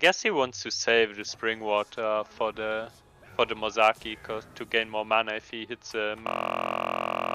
guess he wants to save the spring water for the for the Mozaki to gain more mana. If he hits a mana